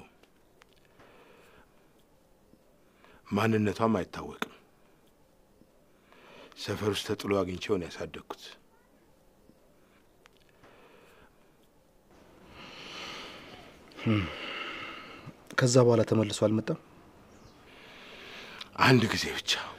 ማንነቷም አይታወቅም። ሰፈር ውስጥ ተጥሎ አግኝቼው ያሳደግኩት። ከዛ በኋላ ተመልሶ አልመጣም። አንድ ጊዜ ብቻ።